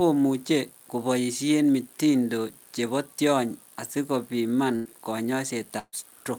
komuche kobaisien mitindo chebo tyon asikopiman konyoiset ab stroke